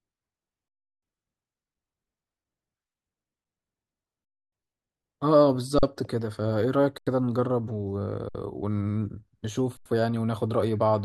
اه آه، بالظبط كده فايه رايك كده نجرب و... ونشوف يعني وناخد راي بعض